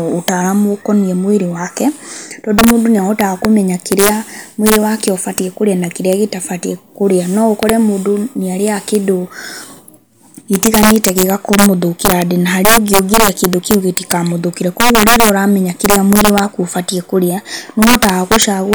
ũtaramu ũkonie mwĩrĩ wake, tondũ mũndũ nĩahotaga kũmenya kĩrĩa mwĩrĩ wake ũatie kũrĩa na kĩrĩa gĩtabatie kũrĩa, noũkore mũndũ nĩarĩaga kĩndũ itiganĩte gĩkamũthũkĩra nda, na harĩ ũngĩrĩa kĩndũ kĩu gĩtĩkamũthũkĩre kwoguo rĩrĩa ũramenya kĩrĩa mũĩrĩ waku ũbatie kũrĩa, nĩũhotaga gũcagũra